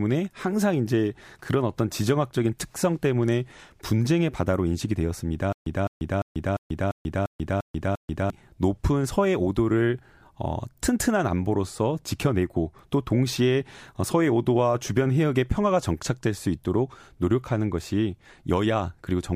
때문에 항상 이제 그런 어떤 지정학적인 특성 때문에 분쟁의 바다로 인식이 되었습니다. 높은 서해 오도를 어, 튼튼한 안보로서 지켜내고 또 동시에 서해 오도와 주변 해역의 평화가 정착될 수 있도록 노력하는 것이 여야 그리고